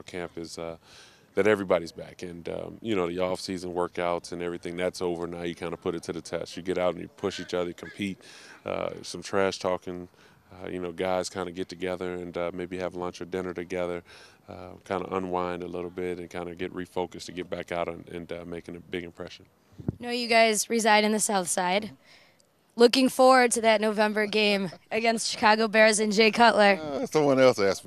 camp is uh, – that everybody's back. And, um, you know, the off-season workouts and everything, that's over now. You kind of put it to the test. You get out and you push each other, compete, uh, some trash talking. Uh, you know, guys kind of get together and uh, maybe have lunch or dinner together, uh, kind of unwind a little bit and kind of get refocused to get back out and, and uh, making a big impression. You no, know, you guys reside in the South Side looking forward to that November game against Chicago Bears and Jay Cutler. Uh, someone else asked